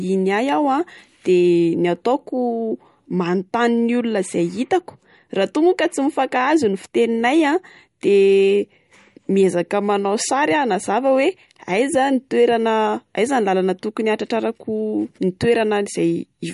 vahiny ahy aho ah, de ny ataoko manontany ny olona izay hitako. Raha toa moa ka tsy mifankahazo ny fiteninay de miezaka manao sary manazava hoe aiza ny toerana, aiza ny làlana tokony ahatratrarako ny toerana izay